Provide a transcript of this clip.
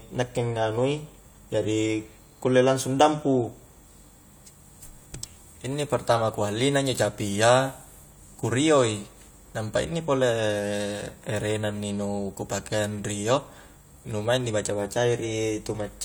nakke anganui jari kulle langsung dampu inni pertama ku halli na injo capia ku rio i nampa inni pole erena inni nu ku pakea anrio nu maing ni baca-bacai ri tu maccayya